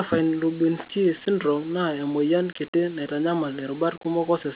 Fine Lubinsky syndrome naa emoyian kiti naitanyamal irubat kumok osesen.